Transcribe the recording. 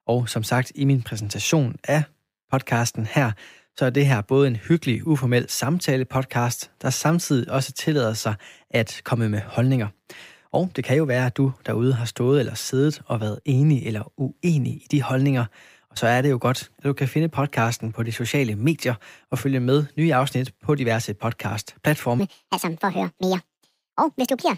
Og som sagt i min præsentation af podcasten her, så er det her både en hyggelig, uformel samtale-podcast, der samtidig også tillader sig at komme med holdninger. Og det kan jo være, at du derude har stået eller siddet og været enig eller uenig i de holdninger, og så er det jo godt, at du kan finde podcasten på de sociale medier og følge med nye afsnit på diverse podcast-platforme, alt sammen for at høre mere. Og hvis du bliver